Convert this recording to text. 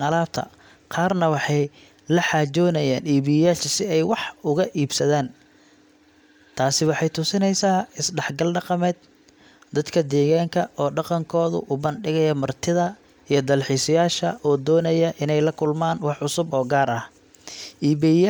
alaabta, qaarna waxay la xaajoonayaan iibiyeyaasha si ay wax uga iibsadaan. Taasi waxay tusinaysaa is-dhexgal dhaqameed dadka deegaanka oo dhaqankooda u bandhigaya martida, iyo dalxiisayaasha oo doonaya inay la kulmaan wax cusub oo gaar ah. Iibiyeyaasha